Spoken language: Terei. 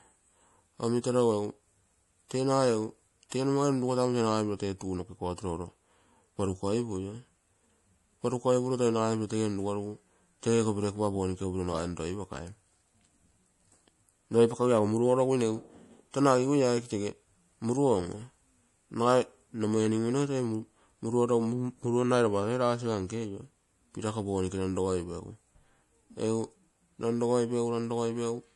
Omitorogu egu tee nagai egu tenomose tunlugota mo toi nagai upiro tee tuu noke koturo uro porukoi pu, porukoipuro toi nagai piro tege runrugorugu tese iko perekupa ponike nagai nagai no upiro roipakai roipakasu ia egu muruosoguine egu touno agigui ia aike tege muruon o nagai nomoeningoinoge munsom aga toi lopa aurui oorasigankenoi piro ao ponike lonlogeipesu egu lonlogoipegu lonlogoipegu